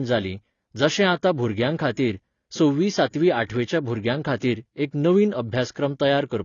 जालीं, जशें आतां भुरग्यांखातीर, सव्वी सातवी आठवेच्या भुरग्यांखातीर एक नवीन अभ्यासक्रम तयार